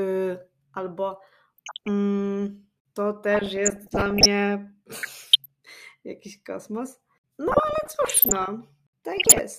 yy, albo mm, to też jest dla mnie jakiś kosmos. No ale cóż, no, tak jest.